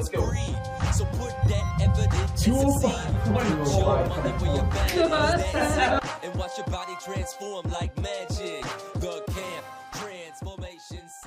Let's go. So put that evidence. 205. 205 and watch your body transform like magic.